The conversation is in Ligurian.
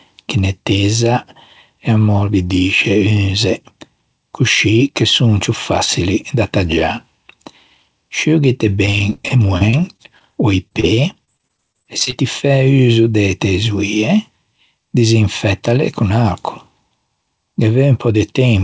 chi nettezza e amorbidisce e unze, coscì che son ciù façili da taggiâ. Sciughite ben e moen ò i pê e se ti fæ uso de tesoie, disinfettale con arcòl. Ghe veu un pö de tempo